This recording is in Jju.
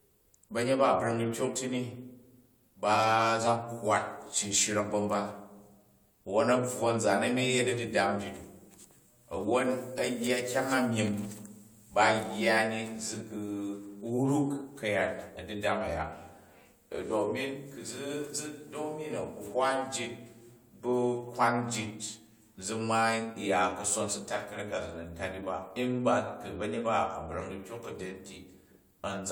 banyet ba a bring dityok ti ni baa za kvvat shishrek ba mba wnon a̱ bvwo a̱nzan anri a̱ yet a̱didam njit u. a̱wwon yya kyang a myim ba yya ni zi gu wruk, ka̱yat a̱didam aya. Domin ku zi domin a̱huhwo njit bn kwan njit zi n maai uya kasor, si tat ka̱rek ka zi ni n tat ni ba, nba ku̱ ba̱nyet ba a̱ brang dityok ka̱byen ti a̱n